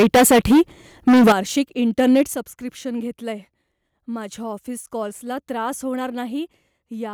वाईटासाठी, मी वार्षिक internet subscription घेतलंय, माझ्या ऑफिस कॉल्सला त्रास होणार नाही या